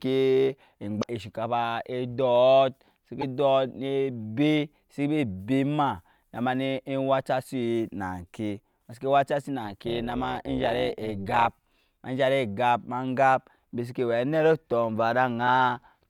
ugba e shinkafa edɔrt siki edɔre evɛ sibi ebɛ ma nama ni ewachasit na kɛ name ezart egap ma ezari egap ma gap bisiki wɛ anɛt otɔgva da ajan